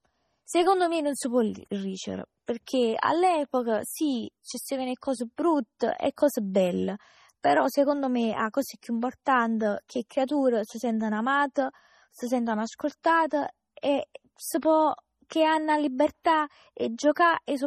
Secondo me nun s' pò dic- dicere pecchè all'epoca sì c' steven 'e cose brutt, 'e cos bell, però secondo me 'a cosa chiù important è che 'e creatur s' senten amat, s' senten ascoltat e s' pò creà 'na libertà 'e giocà e